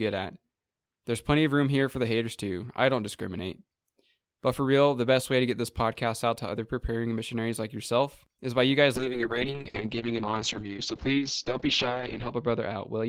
good at. There's plenty of room here for the haters too. I don't discriminate. But for real, the best way to get this podcast out to other preparing missionaries like yourself is by you guys leaving a rating and giving an honest review. So please don't be shy and help a brother out, will